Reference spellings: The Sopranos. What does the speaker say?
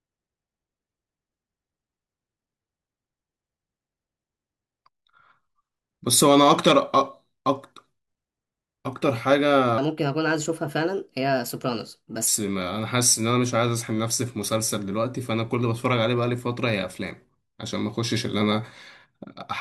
بص هو انا اكتر أ... أك... اكتر حاجه ممكن اكون عايز اشوفها فعلا هي سوبرانوس بس ما انا حاسس ان انا مش عايز اسحب نفسي في مسلسل دلوقتي فانا كل اللي بتفرج عليه بقالي فتره هي افلام عشان ما اخشش اللي انا